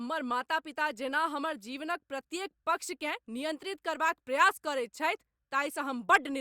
हमर माता पिता जेना हमर जीवनक प्रत्येक पक्षकेँ नियन्त्रित करबाक प्रयास करैत छथि ताहिसँ हम बड्ड